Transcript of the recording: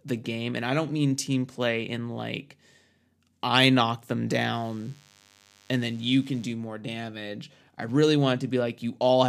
the game. And I don't mean team play in like I knock them down and then you can do more damage. I really want it to be like you all